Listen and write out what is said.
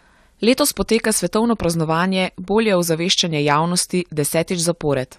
Letos poteka svetovno praznovanje, bolje ozaveščanje javnosti, desetič zapored.